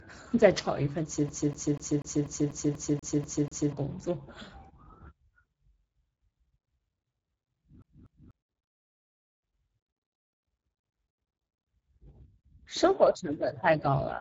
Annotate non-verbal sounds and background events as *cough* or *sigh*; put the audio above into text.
*laughs* 再找一份其他工作。生活成本太高了，